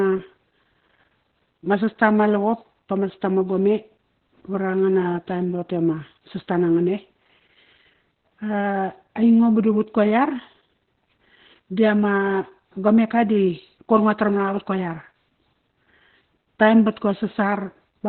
ma sasta ma lavop bama sasta ma gome vara ngana time doqote ama sasta nangan e? Aingo madu vat kua iar. Diama gomeka di koir ngo taram naqa vat ko iar. Time bat ko sasar